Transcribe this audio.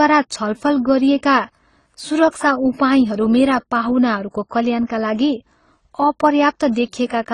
छलफल गरिएका सुरक्षा उपायहरू मेरा पाहुनाहरूको कल्याणका लागि अपर्याप्त देखिएका